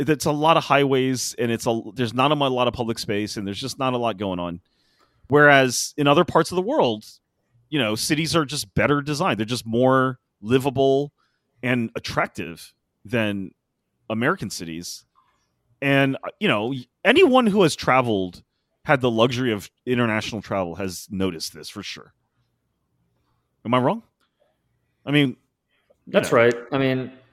it's a lot of highways and it's a there's not a lot of public space and there's just not a lot going on whereas in other parts of the world you know cities are just better designed they're just more livable and attractive than american cities and you know anyone who has traveled had the luxury of international travel has noticed this for sure. Am I wrong? I mean, that's right. I mean,